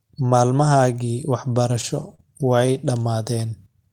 Maalmahagi waxbarasho way dhammaadeen